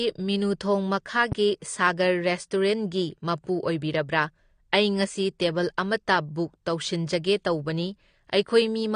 ꯃꯤꯅꯨꯊꯣꯡ ꯃꯈꯥꯒꯤ ꯁꯥꯒꯔ ꯔꯦꯁꯇꯨꯔꯦꯟꯒꯤ ꯃꯄꯨ ꯑꯣꯏꯕꯤꯔꯕꯔꯥ? ꯑꯩ ꯉꯁꯤ ꯇꯦꯕꯜ ꯑꯃꯇ ꯕꯨꯛ ꯇꯧꯁꯤꯟꯖꯒꯦ ꯇꯧꯕꯅꯤ꯫ ꯑꯩꯈꯣꯏ ꯃꯤ